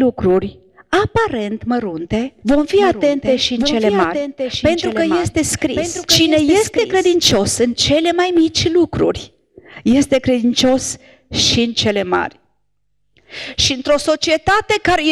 lucruri, aparent mărunte, vom fi atente și în cele mari, pentru că este scris, cine este credincios în cele mai mici lucruri, este credincios și în cele mari. Și într-o societate care